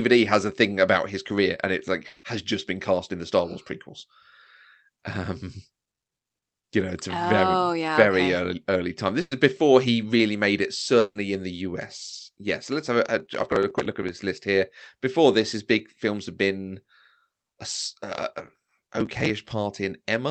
DVD has a thing about his career, and it's like has just been cast in the Star Wars prequels. Um, you know, it's a very oh, yeah, very okay. early, early, time. This is before he really made it, certainly in the US. Yes, yeah, so let's have a, a. I've got a quick look at his list here. Before this, his big films have been a, a, a okayish party in Emma,